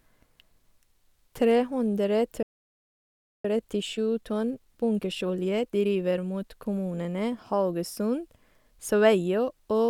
337 tonn bunkersolje driver mot kommunene Haugesund, Sveio og